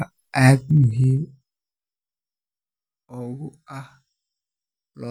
aad muhiim ugu ah gowraca